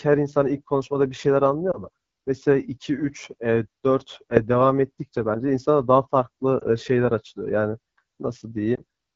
her insan ilk konuşmada bir şeyler anlıyor ama mesela 2 3 e, 4 e, devam ettikçe bence insana daha farklı e, şeyler açılıyor. Yani nasıl diyeyim?